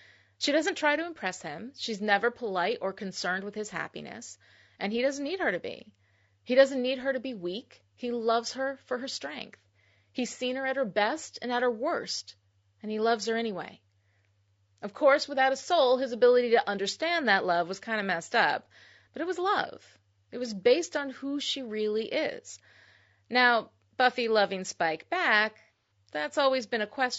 She doesn't try to impress him, she's never polite or concerned with his happiness, and he doesn't need her to be. He doesn't need her to be weak, he loves her for her strength. He's seen her at her best and at her worst, and he loves her anyway. Of course, without a soul, his ability to understand that love was kind of messed up, but it was love. It was based on who she really is. Now, Buffy loving Spike back, that's always been a question.